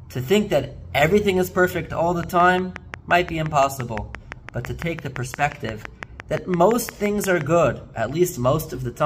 To think that everything is perfect all the time might be impossible, but to take the perspective that most things are good, at least most of the